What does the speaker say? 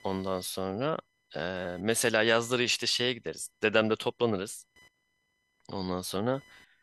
Ondan sonra eee, mesela yazları işte şeye gideriz. Dedemde toplanırız. Ondan sonra